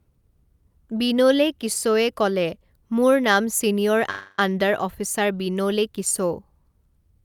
বিনোলে কিসৌয়ে ক'লে মোৰ নাম ছিনিয়ৰ আণ্ডাৰ অফিচাৰ বিনোলে কিসৌ।